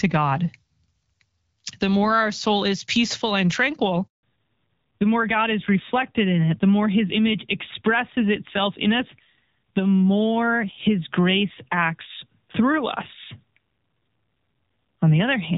to God the more our soul is peaceful and tranquil, the more God is reflected in it, the more his image expresses itself in us, the more his grace acts through us. On the other